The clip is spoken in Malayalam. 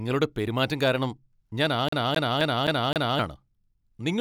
നിങ്ങളുടെ പെരുമാറ്റം കാരണം ഞാൻ ആകെ അസ്വസ്ഥനാണ്, നിങ്ങളെ